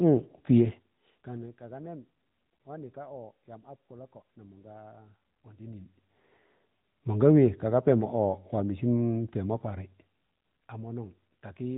unn pịye ka nẹ kaga nẹm wanị ka ọ yamba ap kọlọkọ, nam mọn ga ọndịnịm. mọn ga wẹ kaga ọ wam ịsịn pẹmọ parị a mọnọm takị